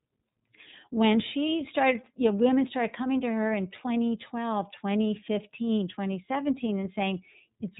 when she started you know, women started coming to her in 2012 2015 2017 and saying it's